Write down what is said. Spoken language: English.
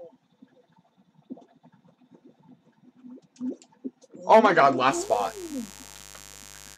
Oh my god, last spot.